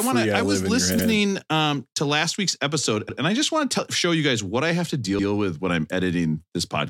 want to. I was listening um, to last week's episode, and I just want to show you guys what I have to deal with when I'm editing this podcast.